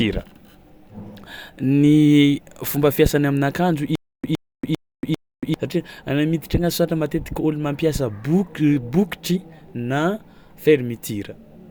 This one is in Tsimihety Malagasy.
ny fomba fiasany amin'akanjo satria ana miditra anazy ohatra matetiky ôlo mampiasa bok- bokotry na fermeture.